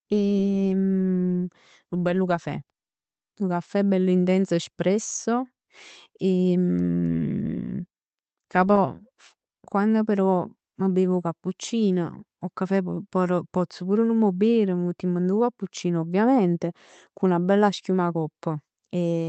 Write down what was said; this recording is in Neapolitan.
e nu bellu cafè. Nu cafè bello intenso espresso e ca poj, quann però m' bev 'o cappuccino 'o cafè pozz pur nun m' 'o ber, 'o mettim dint 'o cappuccin ovviamente, cu 'na bella schiuma acopp.